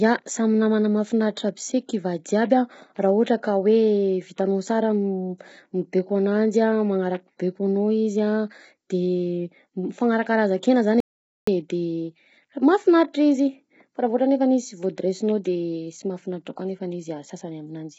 Ya samy namany mafinaritra aby si kiva jiaby a raha ohatra ka hoe vitanao sara mibaiko ananjy a, manaraky baikonao izy a de mifanara karazan-kaina zany roa e de mahafinaritr'izy fa raha vao ohatra nefa izy sy vao dresinao de sy mahafinaritra koa nefa izy sasany aminanjy.